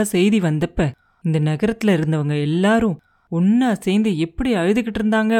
செய்தி வந்தப்ப இந்த நகரத்தில் இருந்தவங்க எல்லாரும் ஒன்றா சேர்ந்து எப்படி அழுதுகிட்டு இருந்தாங்க